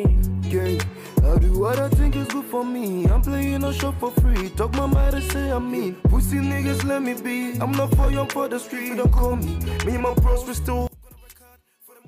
Yeah, I do what I think is good for me. I'm playing a show for free. Talk my mind and say I'm mean. Pussy niggas, let me be. I'm not for you, I'm for the street. You don't call me. Me and my bros, we still gonna record for the